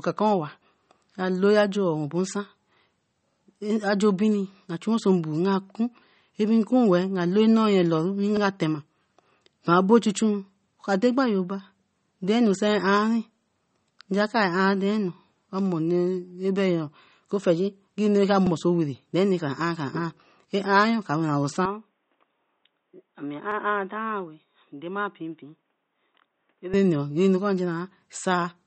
okaka-owa ka looya when boonsan, ade obina na kun, kun well, nka looy nnoi ye looru anga tema nah bo chu chun, denu sey ahn, njakar ahn denu. Omo nee ebeyo kofiegin gree wen sai wen so oweree kra ahn, kra ahn. E ahn ka wensaru osan. Ami ahn ahn ntar weey, indema pein pein. Ra enukor jaraore a eaai